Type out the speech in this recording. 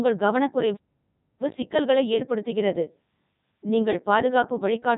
உங்கள் கவனக்குறைவு சிக்கல்களை ஏற்படுத்துகிறது, நீங்கள் பாதுகாப்பு